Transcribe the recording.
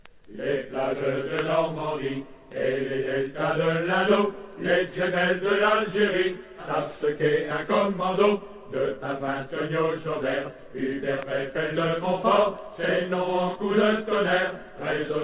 les plages de Normandie et les deltas de l'Indo, les djemelles de l'Algérie, savent ce qu'est un commando de ta vainte Jobert, Hubert de le fort, c'est non en coup de tonnerre, résonnent